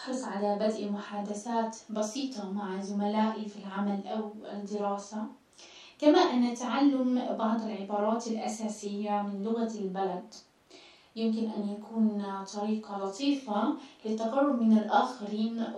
واحرص على بدء محادسات بسيطة مع زملائي في العمل او الدراسة، كما ان تعلم بعض العبارات الاساسية من لغة البلد يمكن ان يكون طريقة لطيفة للتقرب من الاخرين